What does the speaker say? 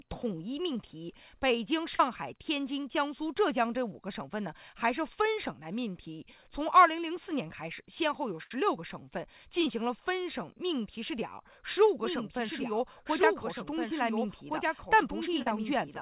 统一命题，北京、上海、天津、江苏、浙江这五个省份呢，还是分省来命题。从二零零四年开始，先后有十六个省份进行了分省命题试点，十五个省份是由国家考试中心来命题的，但不是一张卷。卷子